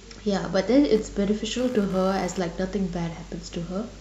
ya but then it's beneficial to her as like nothing bad happens to her